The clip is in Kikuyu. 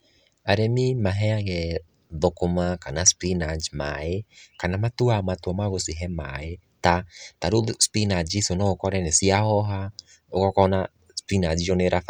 Arĩmi maheage thũkũma kana spinach maĩ, kana matuaga matua magũcihe maĩ, ta rĩu spinach icio no ũkore nĩ ciahoha, ũgokona spinach icio nĩ